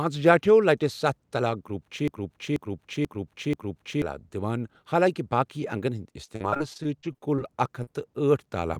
پانٛژ جاٹھیو لٹہِ ستھ طلا گروپ چھِ طلا دِوان، حالانٛکِہ باقی انگن ہنٛدۍ استعمال سۭتۍ چھِ کُل اکھ ہتھ تہٕ ٲٹھ تالا